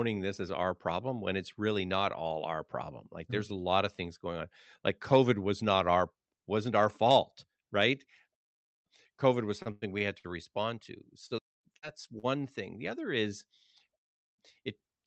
owning this as our problem when it's really not all our problem. Like mm-hmm. there's a lot of things going on. Like COVID was not our wasn't our fault, right? COVID was something we had to respond to. So that's one thing. The other is it